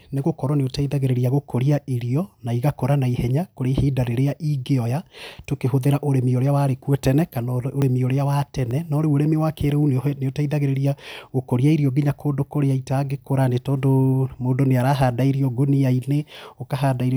nĩ gũkorwo nĩũteithagĩrĩria gũkũria irio na igakũra na ihenya kũrĩ ihinda rĩrĩa ingeoya tũkĩhuthĩra ũrĩmi ũrĩa warĩkuo tene kana ũrĩmi wa tene, no rĩu urĩmi wa kĩrĩu nĩũteithagĩrĩria gũkũria irio nginya kũndũ kũrĩa itangĩkũra nĩ tondũ mũndũ nĩarahanda irio ngonia-inĩ, ũkahanda irio